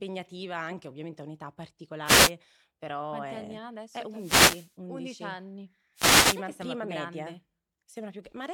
impegnativa anche, ovviamente a un'età particolare, però... Quanti è, anni ha adesso? È 11, 11, 11 anni. Ma prima, prima media. Grande. Sembra più... Ma